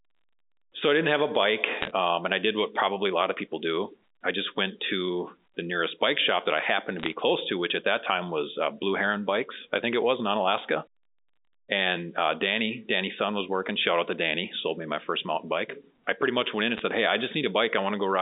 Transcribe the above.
so I didn't have a bike. Um, and I did what probably a lot of people do. I just went to the nearest bike shop that I happened to be close to, which at that time was uh, Blue Heron Bikes, I think it was in Alaska. And uh, Danny, Danny's son was working. Shout out to Danny, sold me my first mountain bike. I pretty much went in and said, Hey, I just need a bike. I want to go